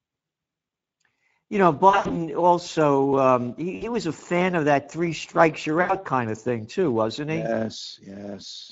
you know, Biden also um, he, was a fan of that three strikes you're out kind of thing too, wasn't he? Yes, yes.